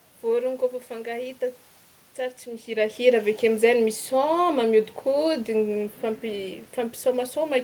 Vôrono kaofa fankahita tsary tsy misy hirahira avy akeo am'zainy misaoma mihodinkodigny m- mifampi- mifampisaomasaoma